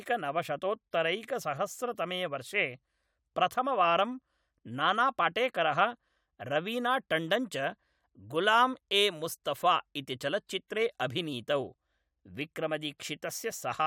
सप्तनवत्यधिकनवशतोत्तरैकसहस्रतमे वर्षे प्रथमवारं नाना पाटेकरः रवीना टण्डन् च गुलाम ए मुस्तफा इति चलच्चित्रे अभिनीतौ , विक्रमदीक्षितस्य